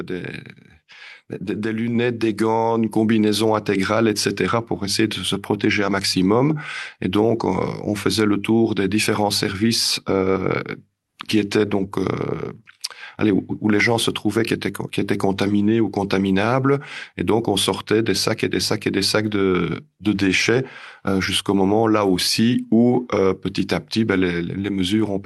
des, des, lunettes, des gants, une combinaison intégrale, etc., pour essayer de se protéger un maximum. Et donc, euh, on faisait le tour des différents services euh, qui étaient donc où, les gens se trouvaient qui étaient, qui étaient contaminés ou contaminables. Et donc, on sortait des sacs et des sacs et des sacs de, de déchets euh, jusqu'au moment, là aussi, où euh, petit à petit, ben, les, mesures ont